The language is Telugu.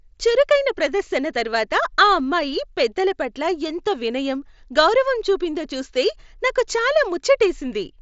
చురుకైన ప్రదర్శన తర్వాత ఆ అమ్మాయి పెద్దల పట్ల ఎంత వినయం, గౌరవం చూపిందో చూస్తే నాకు చాలా ముచ్చటేసింది.